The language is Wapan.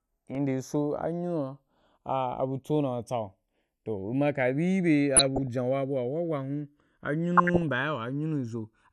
í nde so dan a nyunu a a butso na’i tsa ‘u toh uma ka biyi bye jon bu wa wabu bu wa wa wa hun anyunu mba a nyunu zo